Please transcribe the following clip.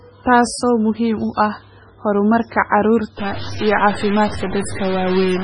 taasoo muhiim u ah horumarka carruurta iyo caafimaadka dadka waaweyn.